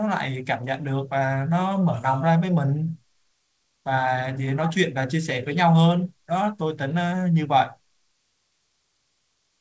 nó lại cảm nhận được và nó mở lòng ra với mình và thì nói chuyện và chia sẻ với nhau hơn đó tôi tính ờ, như vậy